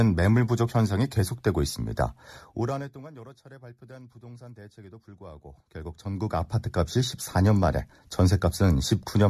매물 부족 현상이 계속되고 있습니다. 올한해 동안 여러 차례 발표된 부동산 대책에도 불구하고 결국 전국 아파트 값이 14년 만에 전세 값은 19년